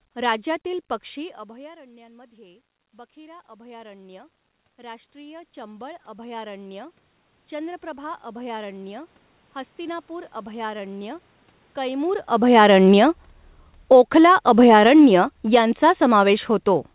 राज्यातील पक्षी अभयारण्यांमध्ये बखिरा अभयारण्य, राष्ट्रीय चंबळ अभयारण्य, चंद्रप्रभा अभयारण्य, हस्तिनापुर अभयारण्य, कैमुर अभयारण्य, ओखला अभयारण्य यांचा समावेश होतो.